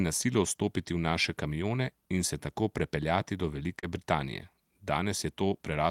na silo vstopiti v naše kamione in se tako prepeljati do Velike Britanije, danes je to prerastlo